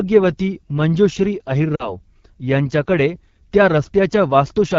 सौभाग्यवती मंजुश्री अहिरराव यांच्याकडे त्या रस्त्याच्या वास्तुशास्त्राचे